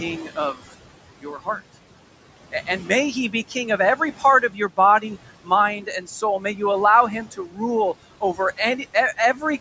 king of your heart. And may he be king of every part of your body, mind, and soul. May you allow him to rule over any, every